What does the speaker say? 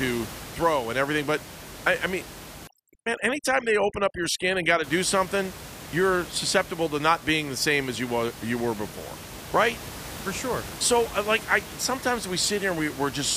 to throw and everything, but I, I mean, man, anytime they open up your skin and got to do something, you're susceptible to not being the same as you were you were before, right? For sure. So, uh, like, I sometimes we sit here and we, we're just